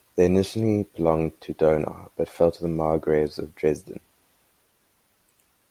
They initially belonged to Dohna, but fell to the Margraves of Dresden.